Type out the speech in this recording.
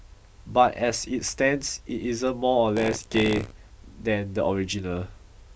but as it stands it isn't more or less gay than the original